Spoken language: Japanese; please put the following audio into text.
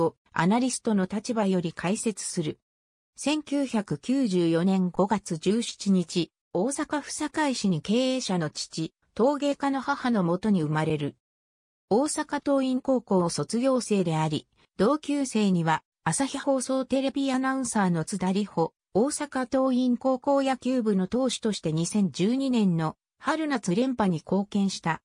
をアナリストの立場より解説する。1994年5月17日、大阪府堺市に経営者の父、陶芸家の母のもとに生まれる。大阪桐蔭高校を卒業生であり、同級生には、朝日放送テレビアナウンサーの津田里穂、大阪桐蔭高校野球部の投手として2012年の春夏連覇に貢献した